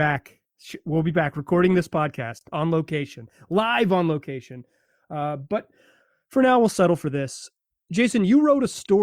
back we'll be back recording this podcast on location, live on location. Uh, but for now, we'll settle for this. Jason, you wrote a story